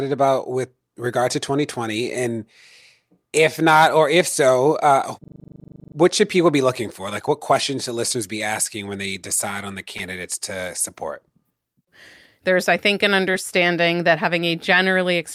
about with regard to 2020? And if not, or if so, uh, what should people be looking for? Like, what questions should listeners be asking when they decide on the candidates to support? There's, I think, an understanding that having a generally